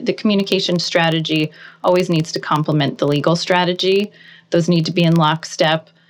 the communication strategy always needs to complement the legal strategy those need to be in lockstep